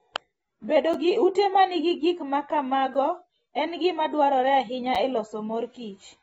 Bedo gi ute ma nigi gik ma kamago en gima dwarore ahinya e loso mor kich.